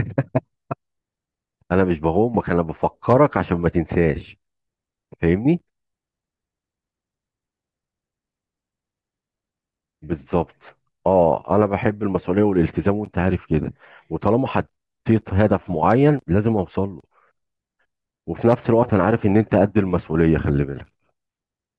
انا مش بغمك انا بفكرك عشان ما تنساش فاهمني بالظبط اه انا بحب المسؤوليه والالتزام وانت عارف كده وطالما حطيت هدف معين لازم اوصل له وفي نفس الوقت انا عارف ان انت قد المسؤوليه خلي بالك